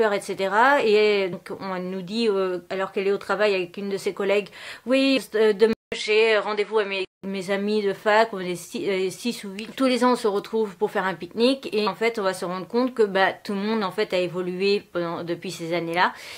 fleurs, etc. Et donc on nous dit, euh, alors qu'elle est au travail avec une de ses collègues, oui, demain j'ai rendez-vous à mes, amis de fac, on est 6 ou 8. Tous les ans on se retrouve pour faire un pique-nique et en fait on va se rendre compte que bah, tout le monde en fait a évolué depuis ces années-là.